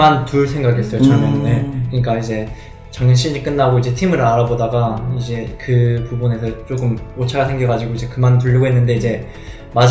그만둘 생각했어요 처음에는 음. 그러니까 이제 작년 시즌 끝나고 이제 팀을 알아보다가 이제 그 부분에서 조금 오차가 생겨가지고 이제 그만두려고 했는데 이제